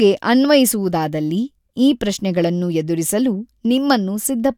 ಅನ್ವಯಿಸುವುದಾದಲ್ಲಿ, ಈ ಪ್ರಶ್ನೆಗಳನ್ನು ಎದುರಿಸಲು ನಿಮ್ಮನ್ನು